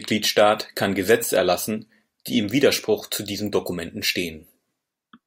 Mitgliedstaat kann Gesetze erlassen, die im Widerspruch zu diesen Dokumenten stehen.